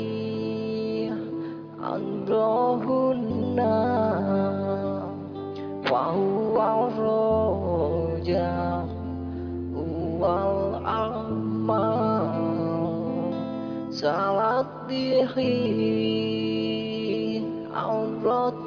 عبرهن وهو الرجاء wal amal salat dihi aurat